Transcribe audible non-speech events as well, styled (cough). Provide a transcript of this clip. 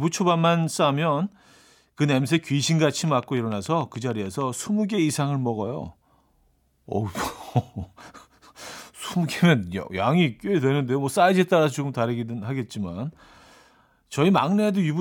유부초밥만 싸면 그 냄새 귀신같이 맡고 일어나서 그 자리에서 20개 이상을 먹어요. 어우, 20개면 (laughs) 양이 꽤 되는데, 뭐 사이즈에 따라 조금 다르기는 하겠지만. 저희 막내도